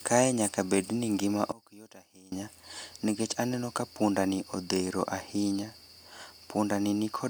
Kae nyaka bedni ngima okyot ahinya nikech aneno ka pundani odhero ahinya, pundani nikod